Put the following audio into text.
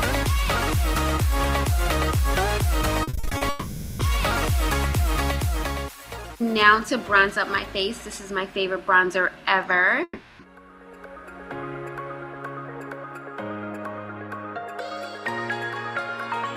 Now to bronze up my face. This is my favorite bronzer ever.